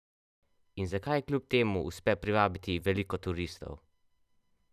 In zakaj ji kljub temu uspe privabiti veliko turistov?